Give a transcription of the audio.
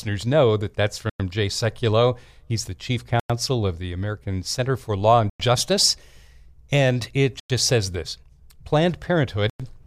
listeners know that that's from Jay Sekulow. He's the chief counsel of the American Center for Law and Justice. And it just says this Planned Parenthood